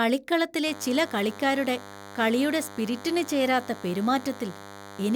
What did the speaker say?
കളിക്കളത്തിലെ ചില കളിക്കാരുടെ കളിയുടെ സ്പിരിറ്റിനു ചേരാത്ത പെരുമാറ്റത്തിൽ